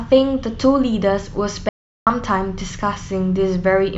think the two leaders will spend some time discussing this very